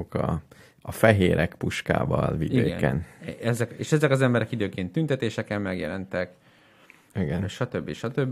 a, a fehérek puskával vidéken. Igen. E, ezek, és ezek az emberek időként tüntetéseken megjelentek, Igen. stb. stb.